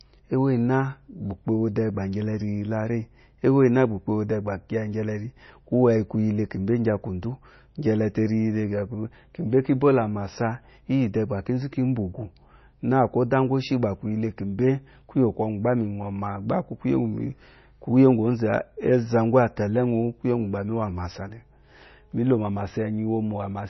Ewó yìná bɔkɔn gèlé kìyé lé kíbèkí bò lá àmásá íbé bákú dú bɔkɔn kùwéyí kùyélé mbé yìlé ibé íbó lá àmásá dé kìzúkí bɔwúgù ná kó dá ngɔ shi bɔkwɔ kúyè lé kùbé kùbé kùyé ɔgò zù àzégù àtàléwù wú kùyé ngɔ éwò àmàsà míló ámásá éwó mó ámásá